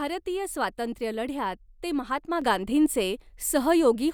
भारतीय स्वातंत्र्यलढ्यात ते महात्मा गांधींचे सहयोगी